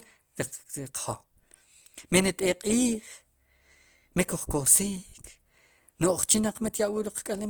riq riq jow mi ne t'eek q'iij mi kuj kosiik no'j chinaq mit ya'wuul riq k'aslimaal